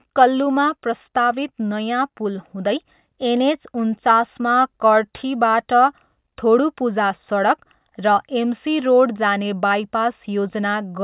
मुरिक्कल्लूमा प्रस्तावित नयाँ पुल हुँदै एनएच उन्चासमा कडठीबाट थोडुपुझा सडक र एमसी रोड जाने बाइपास योजना